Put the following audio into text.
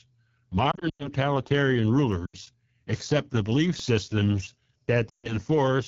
modern totalitarian rulers accept the belief systems that enforce